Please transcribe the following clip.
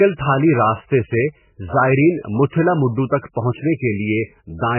تھالی راستے سے، زائرین مُتھیلامُڈوو تک پہنچنے کیلۓ دائیں